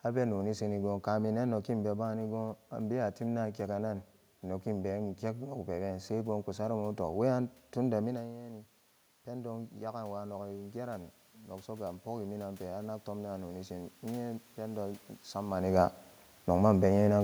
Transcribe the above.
abenonisinigon kaminnan nokin beba nigo inbewa timdu keganan nokinbe inkegnogbeben sai goku sarumoto weyan tunde minan nyeni pendon yaganwa nogi ingeran noksoga inpogi minape anaktomdu nonishin innye pendon sammaniga nogma inbenyenan